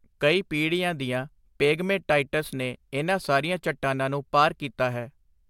ਕਈ ਪੀੜ੍ਹੀਆਂ ਦੀਆਂ ਪੇਗਮੇਟਾਈਟਸ ਨੇ ਇਨ੍ਹਾਂ ਸਾਰੀਆਂ ਚੱਟਾਨਾਂ ਨੂੰ ਪਾਰ ਕੀਤਾ ਹੈ।